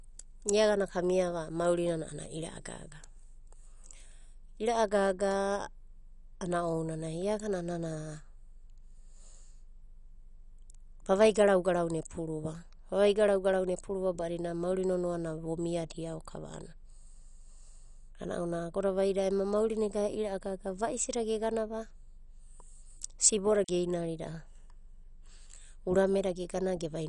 Ia agana kamiava maurina ira’a gaga. Ira’a gaga ana ounanai ia agana vavai garau garau ne puruva. Vavai garau garau nepuruva badina maurina nonoa nana vo miadia okava, ana ounanai ema maurina agana e ira’a gaga. Va’isi da ge ganava siboda ge inaridia va. Urame da gegana ge vainao